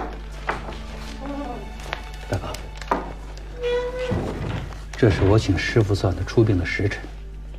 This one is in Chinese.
大哥，这是我请师傅算的出殡的时辰。